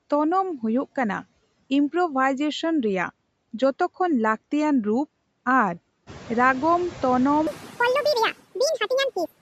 ᱛᱚᱱᱚᱢ ᱦᱳᱭᱳᱜ ᱠᱟᱱᱟ ᱤᱢᱯᱨᱳᱵᱷᱟᱭᱡᱮᱥᱚᱱ ᱨᱮᱭᱟᱜ ᱡᱚᱛᱚ ᱠᱷᱚᱱ ᱞᱟᱹᱠᱛᱤᱭᱟᱱ ᱨᱩᱯ ᱟᱨ ᱨᱟᱜᱚᱢᱼᱛᱚᱱᱚᱢᱼᱯᱚᱞᱞᱚᱵᱤ ᱨᱮᱭᱟᱜ ᱵᱤᱱ ᱦᱟᱹᱴᱤᱧᱟᱱ ᱦᱤᱸᱥ ᱾